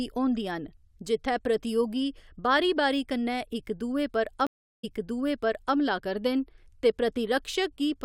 होंदियां न, जित्थै प्रतियोगी बारी बारी कन्ने इक दुए पर हमला करदे न ते प्रतिरक्षक गी